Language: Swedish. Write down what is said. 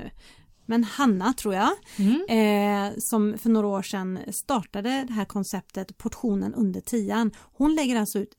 men Hanna tror jag, mm. eh, som för några år sedan startade det här konceptet portionen under tian. Hon lägger alltså ut